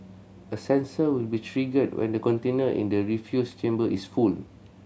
a sensor will be triggered when the container in the refuse chamber is full